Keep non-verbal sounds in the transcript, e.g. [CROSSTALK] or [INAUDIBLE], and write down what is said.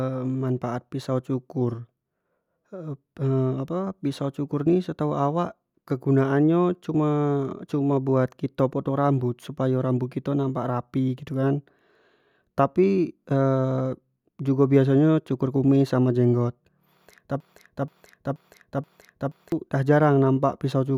manfaat pisau cukur, [HESITATION] pisau cukur ni setau awak pisau cukur ni guna nya cumo buat kito potong rambut supayo rambut kito nampak rapi gitu kan, tapi [HESITATION] jugo biaso nyo cukur kumis samo jenggot, tapi tak jarang nampak pisau